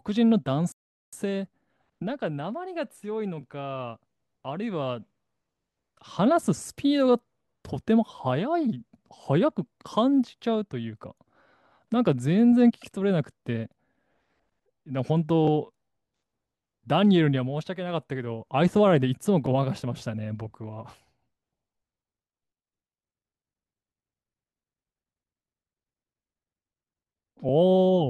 人の男性、なんか訛りが強いのか、あるいは話すスピードがとても速い、速く感じちゃうというか、なんか全然聞き取れなくて、な本当、ダニエルには申し訳なかったけど、愛想笑いでいつもごまかしてましたね、僕は。お